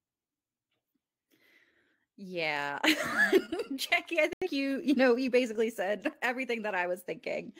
Yeah. Jackie, I think you, you know, you basically said everything that I was thinking.